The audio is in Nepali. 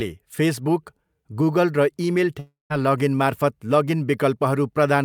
फेसबुक, गुगल र इमेल लगइनमार्फत लगइन विकल्पहरू प्रदान